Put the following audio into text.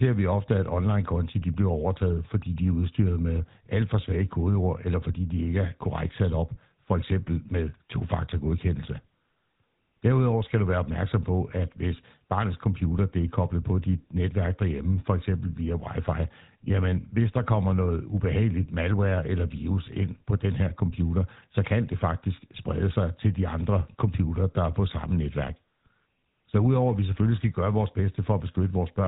ser vi ofte, at online-konti de bliver overtaget, fordi de er udstyret med alt for svage kodeord, eller fordi de ikke er korrekt sat op, for eksempel med to-faktor-godkendelse. Derudover skal du være opmærksom på, at hvis barnets computer det er koblet på dit netværk derhjemme, for eksempel via wifi, jamen hvis der kommer noget ubehageligt malware eller virus ind på den her computer, så kan det faktisk sprede sig til de andre computer, der er på samme netværk. Så udover at vi selvfølgelig skal gøre vores bedste for at beskytte vores børn,